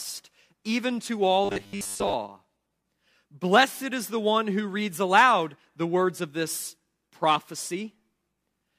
even to all that he saw. Blessed is the one who reads aloud the words of this prophecy.